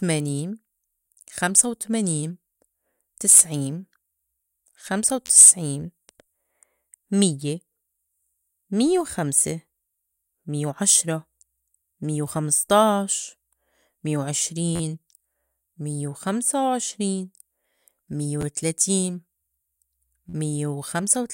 تمانين، خمسة وتمانين، تسعين، خمسة وتسعين، ميّة، ميّة وخمسة، ميّة وعشرة، ميّة وخمسْ طاعش، ميّة وعشرين، ميّة وخمسة وعشرين، ميّة وتلاتين، ميّة وخمسة